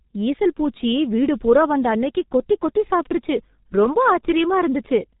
ஈசல் பூச்சி வீடு பூரா வந்த அன்னைக்கு கொத்தி கொத்தி சாப்ட்ருச்சு , ரொம்ப ஆச்சரியமா இருந்துச்சு.